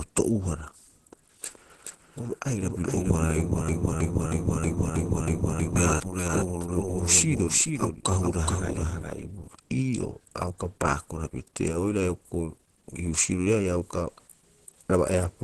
to'uhara. Oru aira piro ou- haraiboroo, reeto, oo'ore bo husirori a uka hura- haraiboroo. Ii'oo a uka paakora piteea oirare hioko'i ii husirori oiraae haia uka raba eapaa-